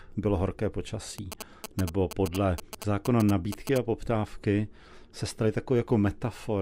bylo horké počasí, nebo podle zákona nabídky a poptávky, se staly takovou jako metaforou